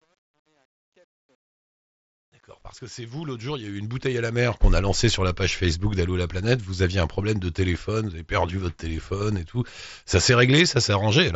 Cambodge, on est à Kep. D'accord, parce que c'est vous, l'autre jour, il y a eu une bouteille à la mer qu'on a lancée sur la page Facebook d'Allo la planète. Vous aviez un problème de téléphone, vous avez perdu votre téléphone et tout. Ça s'est réglé, ça s'est arrangé